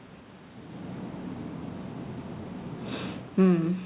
mm